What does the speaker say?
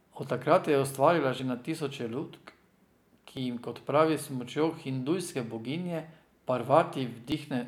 Od takrat je ustvarila že na tisoče lutk, ki jim, kot pravi, s pomočjo hindujske boginje Parvati vdihne